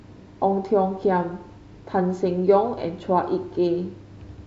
Ong Tiong Khiam Tan Seng Yong and Chua Ek Kay